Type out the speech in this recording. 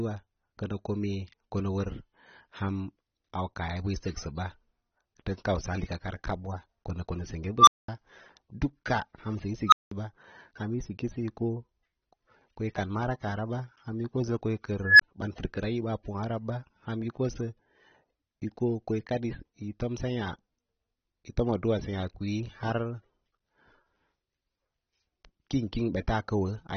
suwa kənə ko mee ko nə wər ham aukaahya bə yi səksə ba ndə kausa likar kab wa ko nə senggə duka hansə yo sikisə ba, ham yi siki yi ko yao yi kan mara kaahraba yi kosə ko yi kər banfədkaɓiss pu ahǎǎ rab ɓa ham yi kosə yi ko koyi kaɗ yi tom seẽ ya yi fom adduꞌa seẽyâ kwii har a hiĩ king ɓets kəu a